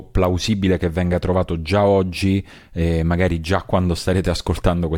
plausibile che venga trovato già oggi, eh, magari già quando starete ascoltando